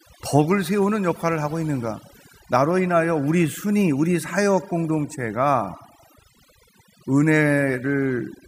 덕을 세우는 역할을 하고 있는가? 나로 인하여 우리 순위, 우리 사역 공동체가 은혜를